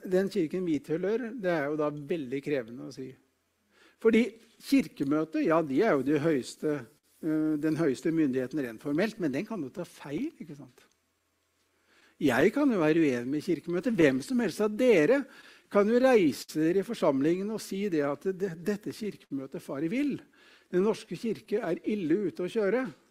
den kirken vi tilhører, det er jo da veldig krevende å si. Fordi Kirkemøtet ja, de er jo de høyeste, eh, den høyeste myndigheten rent formelt, men den kan jo ta feil. ikke sant? Jeg kan jo være uenig med Kirkemøtet. Hvem som helst av dere kan jo reise dere i forsamlingen og si det at det, dette Kirkemøtet farer vill. Den norske kirke er ille ute å kjøre.